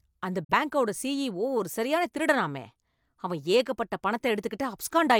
அந்த பேங்கோட சிஇஓ ஒரு சரியான திருடனாமே, அவன் ஏகப்பட்ட பணத்தை எடுத்துகிட்டு அப்ஸ்காண்டாயிட்டான்